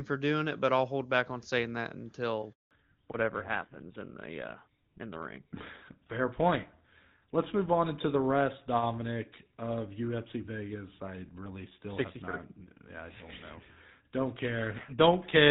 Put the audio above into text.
for doing it, but I'll hold back on saying that until whatever happens in the uh, in the ring. Fair point. Let's move on into the rest, Dominic, of UFC Vegas. I really still 63. yeah, I don't know. don't care. Don't